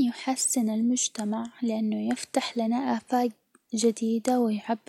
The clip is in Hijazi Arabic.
يُحسن المجتمع، لأنه يفتح لنا آفاج جديدة ويعبر